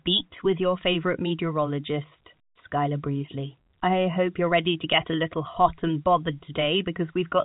Beat with your favourite meteorologist, Skyler Breezly. I hope you're ready to get a little hot and bothered today because we've got